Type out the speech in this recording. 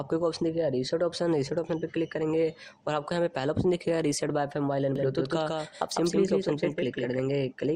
आपको एक ऑप्शन दिखेगा रीसेट ऑप्शन रीसेट ऑप्शन पर क्लिक करेंगे और आपको यहाँ पे पहला ऑप्शन दिखेगा reset Wi-Fi mobile and Bluetooth का आप सिंपली इस ऑप्शन पर क्लिक कर देंगे क्लिक